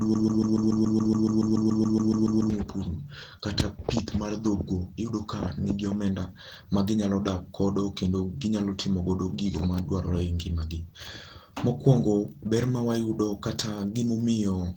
matimo pur kata pith mar dhogo iyudo ka nigi omenda ma ginyalo dak godo kendo ginyalo timo godo gigo madwarore e ngimagi mokwongo ber mawayudo kata gimaomiyo